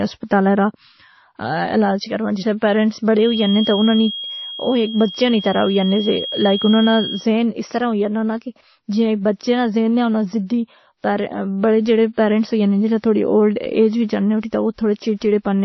اسپتالہ را علاج کروے جسلے پیرنٹس بڑے ہوئی ینے تہ اناں نی او اک بچے نیں طرح ہوئی ینے سہ لائک اوناں ناں ذہن اس طرح ہوئی ینا نہ کہ جیویں اک بچے نہ ذہن نے ہونا ضدی، پر بڑے جیڑے پیرنٹس ہوئی انے جلسے تھوڑی اولڈ ایج وچ آنے اٹھی تہ او تھوڑی چڑ چڑے پن